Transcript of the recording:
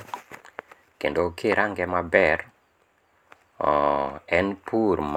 kendo kirange maber en pur